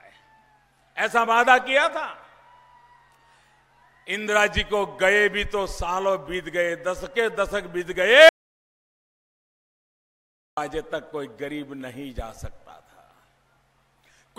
ऐसा वादा किया था इंदिरा जी को गए भी तो सालों बीत गए दशके दशक बीत गए दरवाजे तक कोई गरीब नहीं जा सकता था